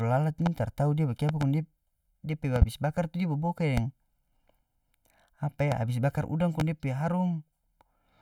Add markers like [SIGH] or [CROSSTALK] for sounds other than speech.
lalat ni taratau dia bakiapa kong dia [HESITATION] dia pe abis bakar tu dia bobou kaya deng apa e abis bakar udang kong dia pe harum